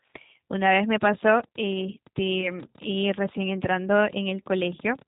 Una vez me pasó, este, y recién entrando en el colegio,